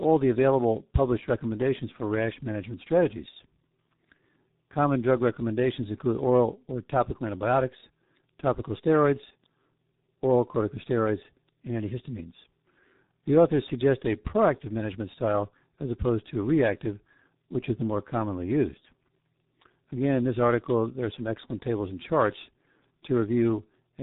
all the available published recommendations for rash management strategies. Common drug recommendations include oral or topical antibiotics, topical steroids, oral corticosteroids, and antihistamines. The authors suggest a proactive management style as opposed to reactive, which is the more commonly used. Again, in this article, there are some excellent tables and charts to review